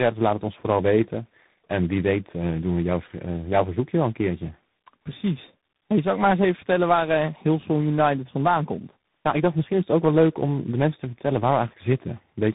hebt, laat het ons vooral weten. En wie weet eh, doen we jouw, eh, jouw verzoekje wel een keertje. Precies. Hey, zou ik maar eens even vertellen waar uh, Hillsong United vandaan komt? Nou, ik dacht misschien is het ook wel leuk om de mensen te vertellen waar we eigenlijk zitten. Een beetje